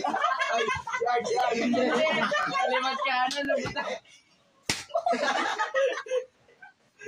Ay, yard, yard. Kalimag ka, ano, nabuta.